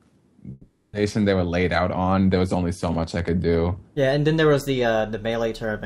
foundation they were laid out on, there was only so much I could do. Yeah, and then there was the uh, the melee tournament